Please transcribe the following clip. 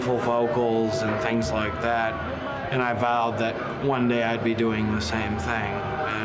vocals and things like that. And I vowed that one day I'd be doing the same thing.